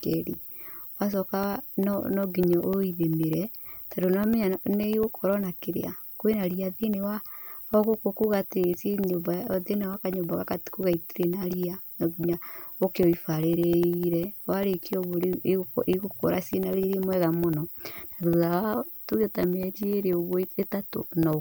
kerĩ. Wacoka wa no nginya ũithimĩre tondũ nĩ wamenya nĩ igũkorwo na kĩrĩa kwĩna ria gũkũ thĩinĩ wa o gũkũ, kuga atĩ thĩinĩ wa kanyũmba gaka ti kuga gũtirĩ na rĩa, no nginya ũke ũbarĩrĩire. Warĩkia ũguo rĩu igũkũra ciĩna riri mwega mũno. Thutha wa tuge ta mĩeri ĩĩrĩ ĩtatũ ũguo no